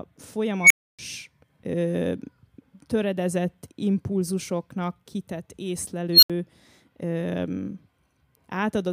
folyamatos ö, töredezett impulzusoknak kitett észlelő ö, átad